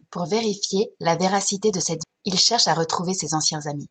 Pour vérifier la véracité de cette il cherche à retrouver ses anciens amis.